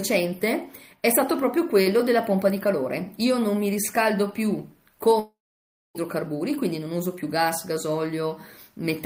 recente, è stato proprio quello della pompa di calore. Io non mi riscaldo più con idrocarburi, quindi non uso più gas, gasolio,